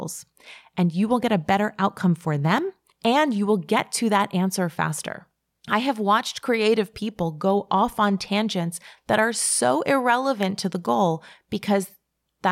goals. And you will get a better outcome for them and you will get to that answer faster. I have watched creative people go off on tangents that are so irrelevant to the goal because